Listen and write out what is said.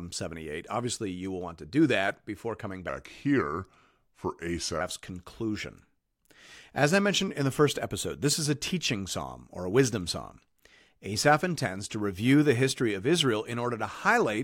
78, obviously you will want to do that before coming back here for Asaph's conclusion. As I mentioned in the first episode, this is a teaching psalm or a wisdom psalm. Asaph intends to review the history of Israel in order to highlight